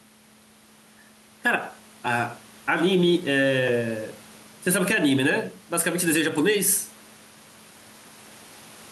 Cara, a- anime é. Você sabe o que é anime, né? Basicamente desenho japonês?